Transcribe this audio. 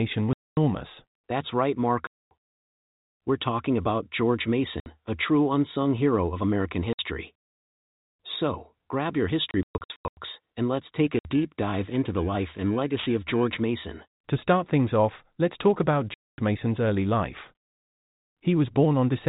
nation was enormous. That's right, Marco. We're talking about George Mason, a true unsung hero of American history. So, grab your history books, folks, and let's take a deep dive into the life and legacy of George Mason. To start things off, let's talk about Mason's early life. He was born on December